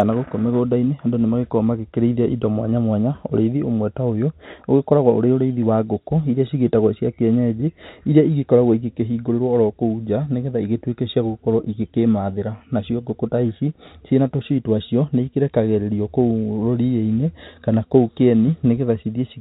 kana gũkũ mĩgũnda-inĩ andũ nĩ magĩkoragwo makirĩithia indo mwanya mwanya. Ũrĩithi ũmwe ta ũyũ ũgĩkoragwo ũrĩ ũrĩithi wa ngũkũ, iria cigĩkoragwo cigĩtagwo cia kĩenyenji. Iria cigĩkoragwo ikĩhingũrĩrwo kũu nja nĩ getha igĩtuĩke cia gũgĩkorwo cikĩmathĩra. Nacio ngũkũ ta ici ciĩ na tũcui twacio nĩ ikĩrekagĩrĩrio kũu ũguo rũriĩ-inĩ kana kũu kĩeni nĩ getha cithiĩ